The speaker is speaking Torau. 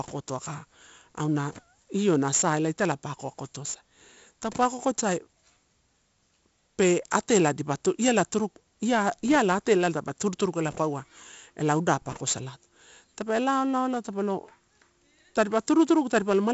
ako to aka auna io na sa elae italae pa ako akotosae. Taupa ako ako tosae pe atela dipa duni iala atela turu iala atela dipa turutuniku ela paua ela uda pako salato, tape lao, lao, lao tape lo, tadipa turuturu tadipa lo